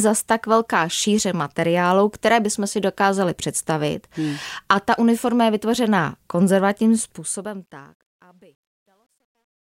zas tak velká šíře materiálu, které bychom si dokázali představit. Hmm. A ta uniforma je vytvořená konzervativním způsobem tak, aby dalo se použít